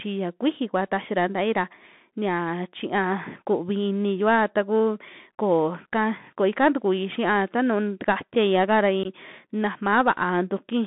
chi ya kuiji kua taxira ntaii ra ya chiña kuvi iniyua, tuku koo ka ko ika tikui xia tanu tikatiaiaka ra i'i najma vaa tukui